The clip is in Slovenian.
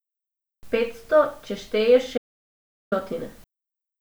Petsto, če šteješ še izmišljotine.